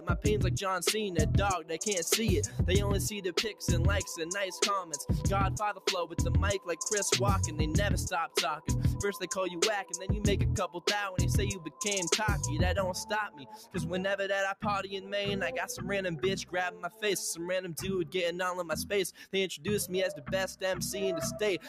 My pain's like John Cena, dog, they can't see it. They only see the pics and likes and nice comments. Godfather flow with the mic like Chris Walken. They never stop talking. First they call you whack, and then you make a couple thousand. They say you became cocky. That don't stop me. Cause whenever that I party in Maine, I got some random bitch grabbing my face. Some random dude getting all in my space. They introduced me as the best MC in the state.